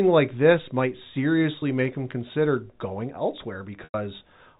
like this might seriously make him consider going elsewhere because